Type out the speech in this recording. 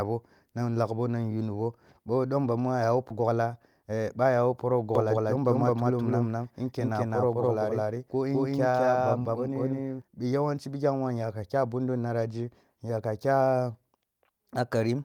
nan laghbo nang yunibo ъo ɗom bamu ayawo poroh goghla, bo ayawo poroh goghla dom bam mu a tukhlo minang nkenna a poroh goglari, ko nkyah bam boni, yawanei pikhem nyakyah mbughun narage, nyakakyah a karim,